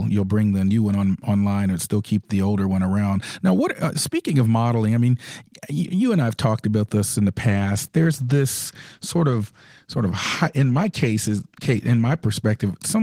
you'll bring the new one on online or still keep the older one around. Now, what uh, speaking of modeling, I mean, you, you and I have talked about this in the past. There's this sort of sort of high, in my case is Kate in my perspective